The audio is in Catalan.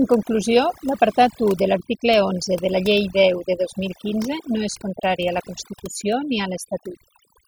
En conclusió, l'apartat u de l'article onze de la Llei deu de dos mil quinze no és contrari a la Constitució ni a l'Estatut.